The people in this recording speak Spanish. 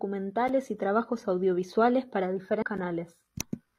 documentales y trabajos audiovisuales para diferentes canales.